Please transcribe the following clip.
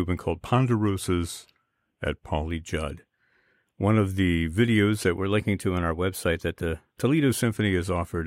movement called Ponderosas at Polly Judd. One of the videos that we're linking to on our website that the Toledo Symphony has offered